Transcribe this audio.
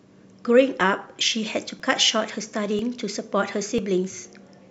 Growing Up she had to cut short her studying to support her siblings